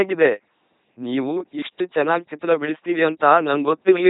ನೀವು ಇಷ್ಟ್ ಚೆನ್ನಾಗ್ ಚಿತ್ರ ಬಿಡಿಸ್ತೀರಿ ಅಂತ ನಂಗೊತ್ತಿರ್ಲಿಲ್ಲ!